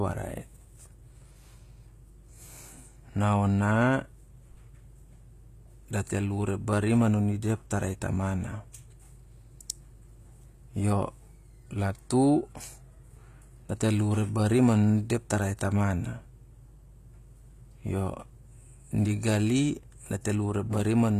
warai na ona dat el wur ep barim anan i da ep tarai taman na.